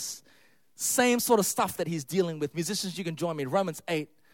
this. Same sort of stuff that he's dealing with. Musicians, you can join me. Romans 8,